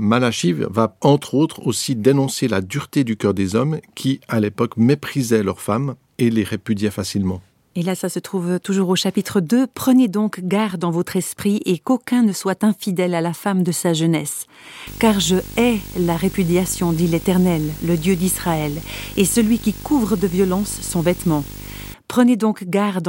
Malachive va, entre autres, aussi dénoncer la dureté du cœur des hommes qui, à l'époque, méprisaient leurs femmes et les répudiaient facilement. Et là, ça se trouve toujours au chapitre 2. Prenez donc garde dans votre esprit et qu'aucun ne soit infidèle à la femme de sa jeunesse. Car je hais la répudiation, dit l'Éternel, le Dieu d'Israël, et celui qui couvre de violence son vêtement. Prenez donc garde dans